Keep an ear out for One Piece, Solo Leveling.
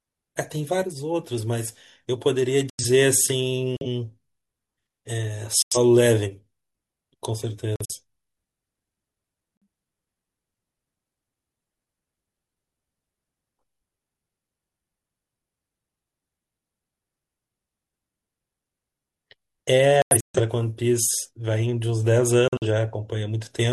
ah, tem vários outros, mas eu poderia dizer assim. É, Solo Leveling, com certeza. É, com One Piece vai de uns 10 anos já, acompanha há muito tempo.